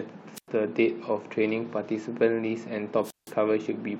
the date of training participant list and topics covered should be